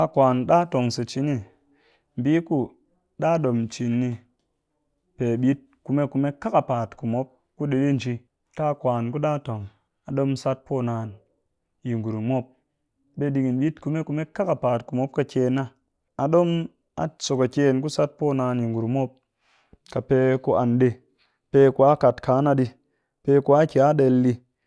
kwan ɗa tong se cini mbii ku ɗa ɗom cin ni pe ɓit kume kume kakapaat ku mop kuɗi ɗi nji ka kwan ku ɗa tong a ɗom sat poo naan yi ngurum mop ɓe digin ɓit kume kume kakapaat ku mop ƙɨ ken na, a ɗom a so kakyen ku sat poo naan yi ngurum mop ka pe ku an ɗii, pe ku a kat kaa na ɗii pe ku a ki a ɗel ɗii,